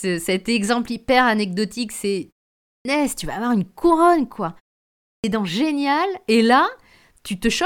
cet exemple hyper anecdotique, c'est punaise, tu vas avoir une couronne, quoi. dents géniales, et là, tu te chopes